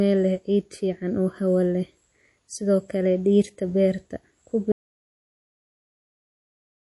meel geed fican oo hawa leh, sithokale dirta berta kuber athigo